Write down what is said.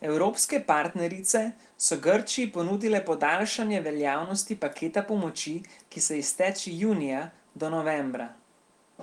Evropske partnerice so Grčiji ponudile podaljšanje veljavnosti paketa pomoči, ki se izteče junija, do novembra.